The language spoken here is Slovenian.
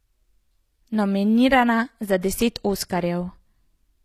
Nominirana za deset oskarjev.